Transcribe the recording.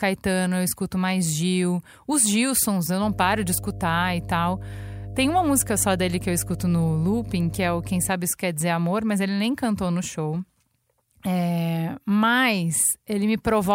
Caetano, eu escuto mais Gil. Os Gilsons eu não paro de escutar e tal. Tem uma música só dele que eu escuto no Looping, que é o Quem Sabe Isso Quer Dizer Amor, mas ele nem cantou no show. É, mas ele me